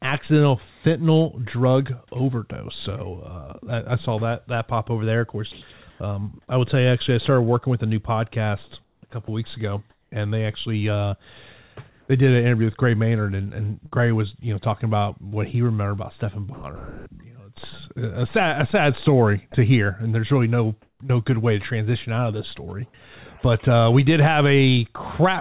accidental fentanyl drug overdose. So uh, I, I, saw that that pop over there. Of course, um, I would tell you actually, I started working with a new podcast a couple weeks ago, and they actually uh, they did an interview with Gray Maynard, and, and Gray was you know talking about what he remembered about Stephan Bonnar, and you know, it's a sad a sad story to hear, and there's really no no good way to transition out of this story. But uh, we did have a crap